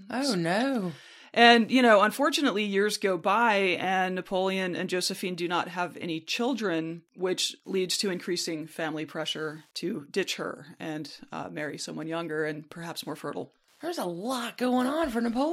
Oh no! And, you know, unfortunately, years go by and Napoleon and Josephine do not have any children, which leads to increasing family pressure to ditch her and uh, marry someone younger and perhaps more fertile. There's a lot going on for